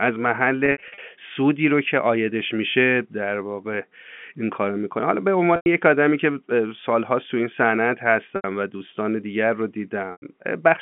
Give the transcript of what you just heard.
از محل سودی رو که آیدش میشه در واقع این کارو میکنه حالا به عنوان یک آدمی که سالهاست تو این صنعت هستم و دوستان دیگر رو دیدم بخش